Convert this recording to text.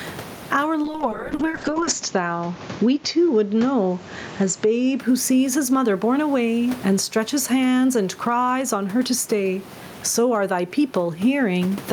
Our Lord, where goest Thou? We too would know, as babe who sees his mother borne away, and stretches hands and cries on her to stay, so are Thy people hearing,